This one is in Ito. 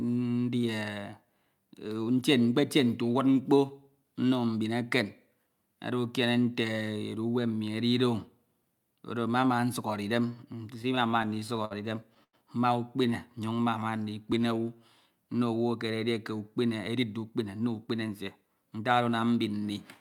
ndi- en mkpetie nte uwud mkpo nno mbin eken. Oro ekiane nte edu mmi edide o koro mmema nsukhore idem. Nsimama ndisuk hore idem. Mua ukpine, nnyuñ mmama ndikpine owu. Nno ọwu ekedeedi ukpine ediade ukpine, nno e ukpine nsie. Ntak oro anam mdin nni